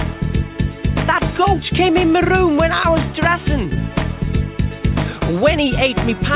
That goat came in my room when I was dressing. When he ate me